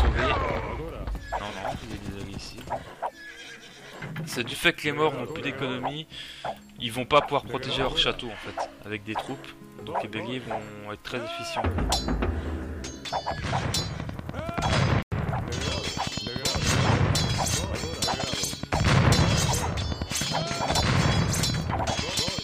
sauver. Non non, il des désolé ici. C'est du fait que les morts n'ont plus d'économie, ils vont pas pouvoir protéger leur château en fait, avec des troupes. Donc les béliers vont être très efficients.